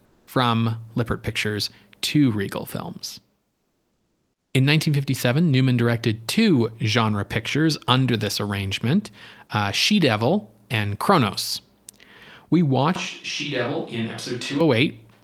from Lippert Pictures to Regal Films. In 1957, Neumann directed two genre pictures under this arrangement uh, She Devil, and Kronos. We watched She Devil in episode 208.